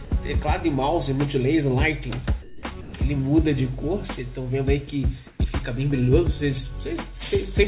teclado e mouse Multilaser Lighting. Ele muda de cor, vocês estão vendo aí que ele fica bem brilhoso. Vocês, vocês, vocês sempre